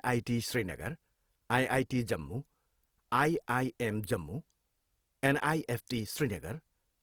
NIT Srinagar, IIT Jammu, IIM Jammu, NIFT Srinagar,